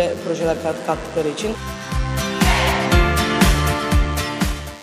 böyle projeler kattıkları için.